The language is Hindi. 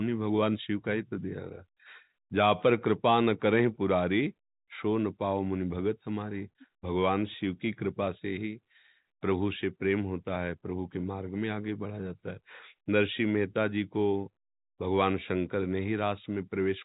उन्हीं भगवान शिव का ही तो दिया हुआ है जा पर कृपा न करें पुरारी शो न पाओ मुनि भगत हमारी भगवान शिव की कृपा से ही प्रभु से प्रेम होता है प्रभु के मार्ग में आगे बढ़ा जाता है नरसिंह मेहता जी को भगवान शंकर ने ही रास में प्रवेश